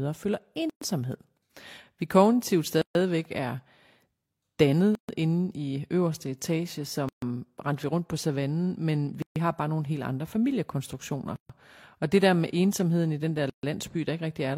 føler ensomhed. Vi kognitivt stadigvæk er dannet inde i øverste etage, som rendte vi rundt på savannen, men vi har bare nogle helt andre familiekonstruktioner. Og det der med ensomheden i den der landsby, der ikke rigtig er